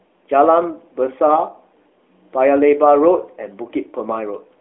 Jalan Berseh Paya Lebar Road and Bukit Road